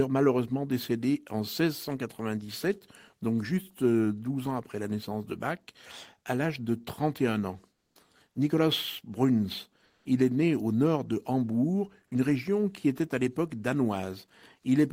malheureusement décédé en 1697, donc juste 12 euh, ans après la naissance de Bach, à l'âge de 31 ans. Nikolaus Bruns, il est né au nord de Hambourg, une région qui était à l'époque danoise. Il est